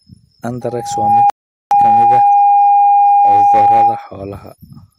Anthrax waa mid ka mid ah cudurrada xoolaha.